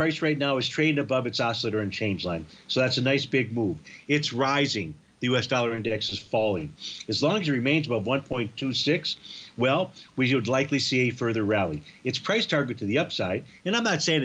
price right now is trading above its oscillator and change line. So that's a nice big move. It's rising. The U.S. dollar index is falling. As long as it remains above 1.26, well, we would likely see a further rally. Its price target to the upside, and I'm not saying